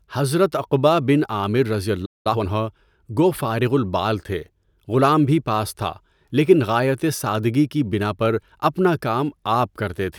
حضرت عقبہ بن عامر رضی اللہ عنہ گو فارغُ البال تھے، غلام بھی پاس تھا، لیکن غایتِ سادگی کی بنا پر اپنا کام آپ کرتے